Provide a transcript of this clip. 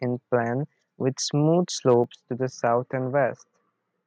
in plan with smooth slopes to the south and west.